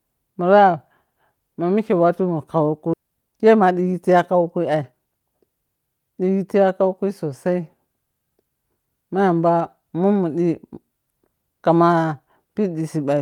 mura mamise wattu mu kau kwui kema ɗigi tiga kaukwui ai, ɗigi tiya kau kwui sosai ma yamba munmu ɗhi kama piɗɗi sibbai